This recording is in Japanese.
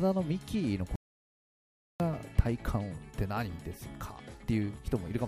の幹のこが体感って何ですかっていう人もいるか